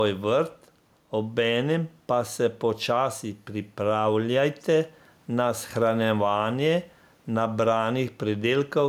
vrt, obenem pa se počasi pripravljajte na shranjevanje nabranih pridelkov